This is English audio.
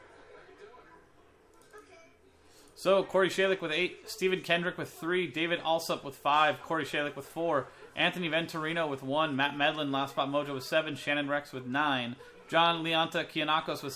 So Corey Shalek with eight, Stephen Kendrick with three, David Alsup with five, Corey Shalek with four, Anthony Venturino with one, Matt Medlin, Last Spot Mojo with seven, Shannon Rex with nine, John Leonta Kianakos with